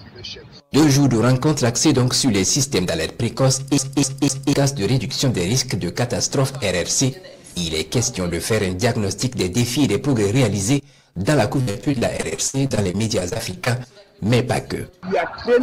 Deux jours de rencontre axés donc sur les systèmes d'alerte précoce efficaces de réduction des risques de catastrophes RRC il est question de faire un diagnostic des défis et des progrès réalisés dans la couverture de la RRC dans les médias africains, mais pas que.